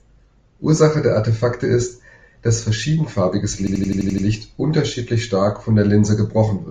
Ursache der Artefakte ist, dass verschiedenfarbiges Licht unterschiedlich stark von der Linse gebrochen